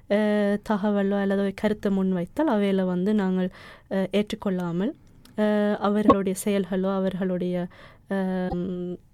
தகவலோ அல்லது ஒரு கருத்தை முன்வைத்தால் அவையில் வந்து நாங்கள் ஏற்றுக்கொள்ளாமல் அவர்களுடைய செயல்களோ அவர்களுடைய